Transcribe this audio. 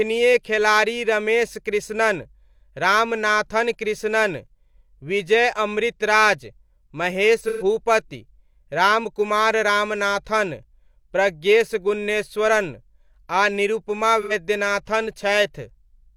खेलाड़ी रमेश कृष्णन, रामनाथन कृष्णन, विजय अमृतराज, महेश भूपति, रामकुमार रामनाथन, प्रज्ञेश गुन्नेश्वरन, आ निरुपमा वैद्यनाथन छथि।